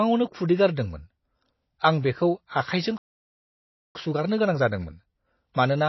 मोखांआवनो खुदै गारदोंमोन। आं बेखौ आखाइजों सुगारनो गोनां जादोंमोन, मानोना